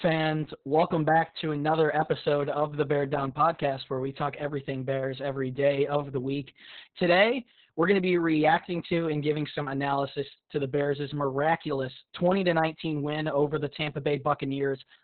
fans? Welcome back to another episode of the Bear Down podcast where we talk everything Bears every day of the week. Today, we're going to be reacting to and giving some analysis to the Bears' miraculous 20 to 19 win over the Tampa Bay Buccaneers